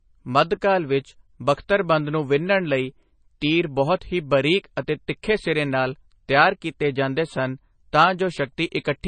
ਮੱਧਕਾਲ ਵਿੱਚ ਬਖ਼ਤਰਬੰਦ ਨੂੰ ਵਿੰਨ੍ਹਣ ਲਈ ਤੀਰ ਬਹੁਤ ਹੀ ਬਰੀਕ ਅਤੇ ਤਿੱਖੇ ਸਿਰੇ ਨਾਲ ਤਿਆਰ ਕਿਤੇ ਜਾਂਦੇ ਸਨ ਤਾਂ ਜੋ ਸ਼ਕਤੀ ਇਕੱਠੀ